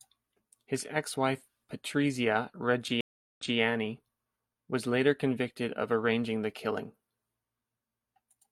His ex-wife Patrizia Reggiani was later convicted of arranging the killing.